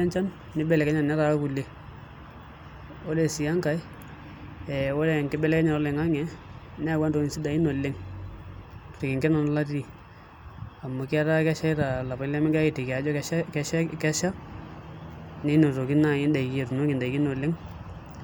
lenchan neibepekenye netaa ilkulie ore sii enkae ee ore enkibelekenyata oloingange neyawua intokitin sidai oleng' torkerenge nanu nanu latii amu ketaa keshaita ilapaitin lemegirae aiteki Ajo kesha ke kesha ninotoki nai indaikin etuunoki ildaikin oleng'